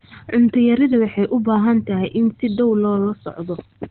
Cunto yarida waxay u baahan tahay in si dhow loola socdo.